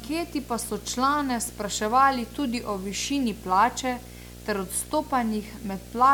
anketi pa so člane spraševali tudi o višini plače ter odstopanjih med